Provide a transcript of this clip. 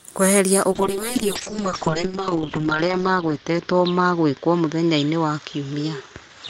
kweheria ũgũri wa irio kuma kũrĩ maũndũ marĩa magwetetwo ma gwĩkwo mũthenya-inĩ wa kiumia